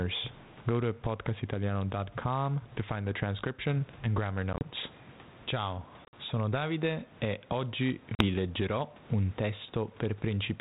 Go to podcastitaliano.com to find the transcription and grammar notes. Ciao, sono Davide e oggi vi leggerò un testo per